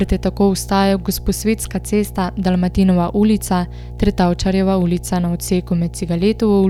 tako ostajajo Gosposvetska cesta, Dalmatinova ulica ter Tavčarjeva ulica na odseku med Cigaletovo